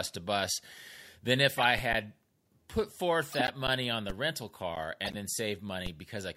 to bus than if I had put forth that money on the rental car and then saved money because I